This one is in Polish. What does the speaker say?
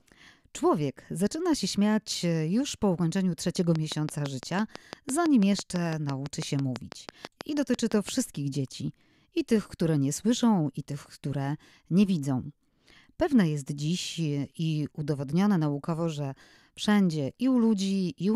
Człowiek zaczyna się śmiać e, już po ukończeniu trzeciego miesiąca życia, zanim jeszcze nauczy się mówić. I dotyczy to wszystkich dzieci, i tych, które nie słyszą, i tych, które nie widzą. Pewne jest dziś e, i udowodnione naukowo, że wszędzie i u ludzi, i u